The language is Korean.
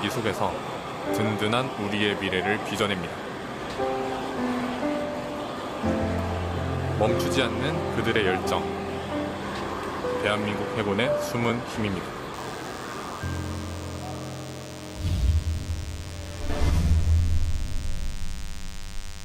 속에서 든든한 우리의 미래를 빚어냅니다. 멈추지 않는 그들의 열정. 대한민국 해군의 숨은 힘입니다.